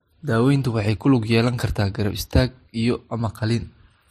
Daaweyntu waxay ku lug yeelan kartaa garab istaag iyo ama qalliin.